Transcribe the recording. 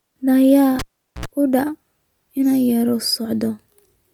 Nanya u daa in yar uu socdo